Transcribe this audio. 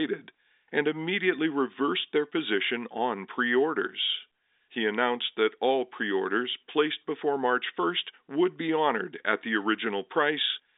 created and immediately reversed their position on pre orders. He announced that all pre orders placed before March 1st would be honored at the original price,